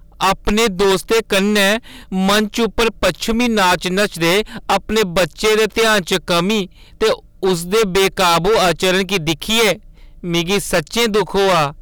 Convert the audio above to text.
अपने दोस्तें कन्नै मंच उप्पर पच्छमीं नाच नचदे अपने बच्चे दे ध्यान च कमी ते उसदे बेकाबू आचरण गी दिक्खियै मिगी सच्चैं दुख होआ।